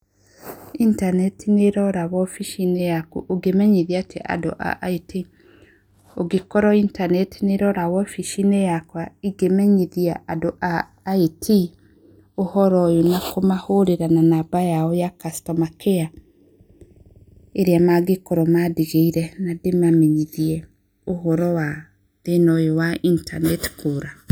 Intaneti nĩ ĩrora wobici-inĩ yaku, ũngĩmenyithia atĩa andũ a IT? Ũngĩkorwo intaneti nĩ ĩrora wobici-inĩ yakwa ingĩmenyithia andũ a IT ũhoro ũyũ na kũmahũrĩra na namba yao ya customer care, ĩrĩa mangĩkorwo mandigĩire na ndĩmamenyithie ũhoro wa thĩna ũyũ wa intaneti kũũra.